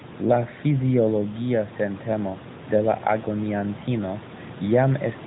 La fiziologia sentemo de la agoniantino jam